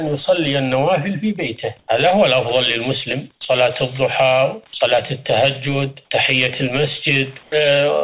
أن يصلي النوافل في بيته هذا هو الأفضل للمسلم صلاة الضحى صلاة التهجد تحية المسجد آه،